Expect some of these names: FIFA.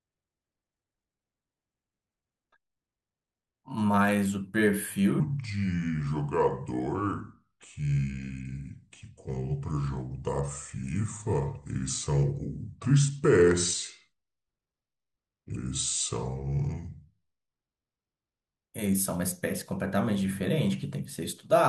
Mas o perfil de jogador que, que compra jogo da FIFA, eles são outra espécie. Eles são, eles são uma espécie completamente diferente que tem que ser estudado.